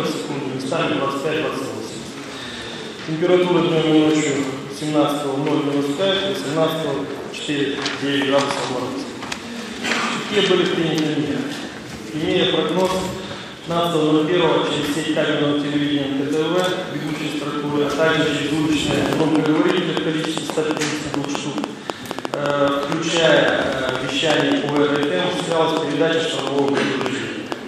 в секунду, местами 25-28. Температура днем и ночью 17-го 0 минус 5, 18-го 4, 9 градусов мороза. Какие были приняты меры? Имея прогноз 15.01 через сеть кабельного телевидения ТТВ, ведущей структуры, а также через уличные громкоговорители в количестве 152 штук, э, включая э, вещание по РФМ, осуществлялась передача штормового предупреждения.